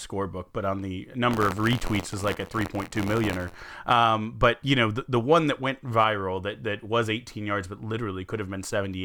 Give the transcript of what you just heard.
scorebook, but on the number of retweets is like a 3.2 millioner. Um, but you know the, the one that went viral that that was 18 yards, but literally could have been 78.